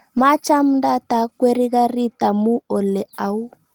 Maachamndaata akweri garit amu ole au